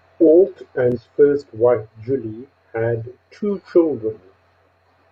Ault and first wife Julie had two children.